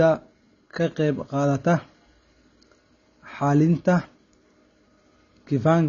kale ka qayb qaadata xalinta khilaafaadka